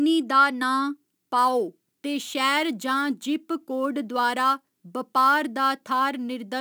दा नांऽ पाओ ते शैह्‌र जां जिप कोड द्वारा बपार दा थाह्‌र